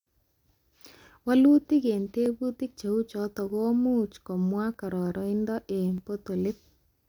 Walutik eng tebutik cheuchoto komuch komwoi karoraindo eng potolit